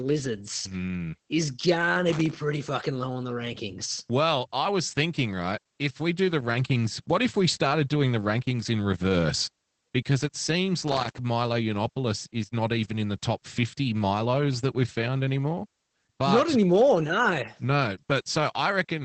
lizards mm. is gonna be pretty fucking low on the rankings. Well, I was thinking, right, if we do the rankings, what if we started doing the rankings in reverse? Because it seems like Milo Yiannopoulos is not even in the top 50 Milos that we've found anymore. But, not anymore, no. No, but so I reckon